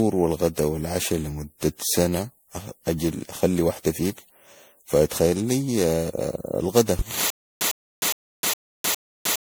والغدا والعشاء لي مده سنه اجلي اخلي واحده فيهم اتخيلي الغداء